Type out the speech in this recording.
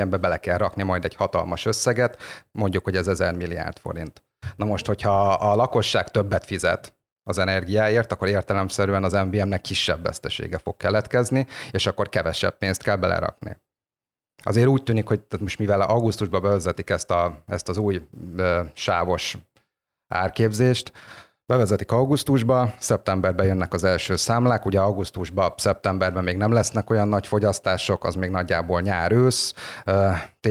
bele kell rakni majd egy hatalmas összeget, mondjuk, hogy ez 1000 milliárd forint. Na most, hogyha a lakosság többet fizet, az energiáért, akkor értelemszerűen az MVM-nek kisebb vesztesége fog keletkezni, és akkor kevesebb pénzt kell belerakni. Azért úgy tűnik, hogy tehát most mivel augusztusban bevezetik ezt, a, ezt az új ö, sávos árképzést, bevezetik augusztusba, szeptemberben jönnek az első számlák, ugye augusztusban, szeptemberben még nem lesznek olyan nagy fogyasztások, az még nagyjából nyár ősz,